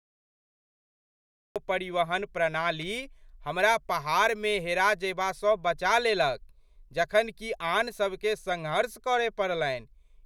नौपरिवहन प्रणाली हमरा पहाड़मे हेरा जयबासँ बचा लेलक जखन कि आन सभकेँ सङ्घर्ष करय पड़लनि।